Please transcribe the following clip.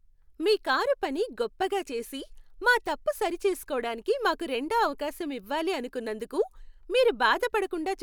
మీ car పని గొప్పగా చేసి, మా తప్పు సరిచేసుకోడానికి మాకు రెండో అవకాశం ఇవ్వాలి అనుకున్నందుకు, మీరు బాధపడకుండా